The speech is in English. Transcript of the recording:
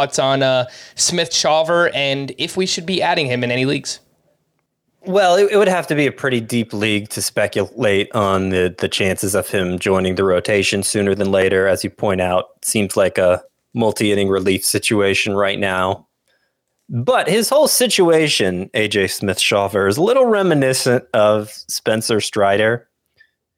thoughts on uh, Smith Shawver and if we should be adding him in any leagues? Well, it, it, would have to be a pretty deep league to speculate on the the chances of him joining the rotation sooner than later. As you point out, seems like a multi inning relief situation right now. But his whole situation, AJ Smith Shawver, is a little reminiscent of Spencer Strider.